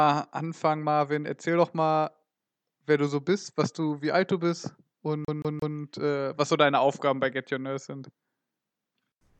einmal anfangen, Marvin. Erzähl doch mal, wer du so bist, was du, wie alt du bist und äh, was so deine Aufgaben bei Get Your Nurse sind.